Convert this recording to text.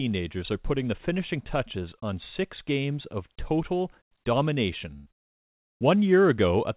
teenagers are putting the finishing touches on six games of total domination. One year ago, at